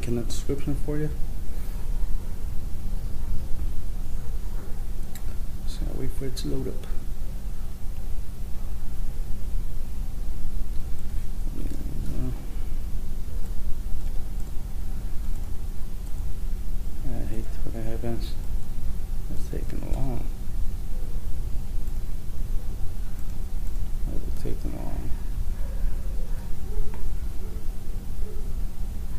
in the description for you. So wait for it to load up.